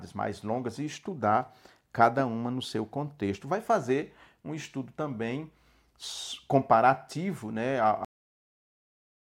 mais longas e estudar cada uma no seu contexto. Vai fazer um estudo também comparativo né, a,